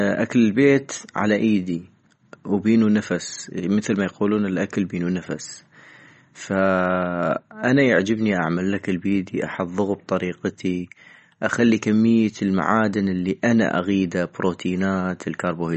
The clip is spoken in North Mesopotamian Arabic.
اكل البيت على ايدي وبينو نفس، يعني مثل ما يقولون الاكل بينو نفس ، فأنا يعجبني اعمل الأكل بيدي احضغو بطريقتي اخلي كمية المعادن الي أنا اغيدا ، بروتينات